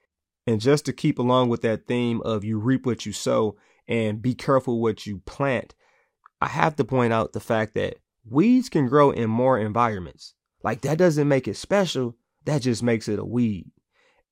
And just to keep along with that theme of you reap what you sow and be careful what you plant, I have to point out the fact that weeds can grow in more environments. Like that doesn't make it special, that just makes it a weed.